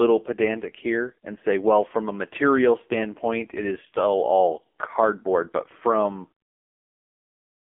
little pedantic here and say, well, from a material standpoint, it is still all cardboard, but from the situation they're in,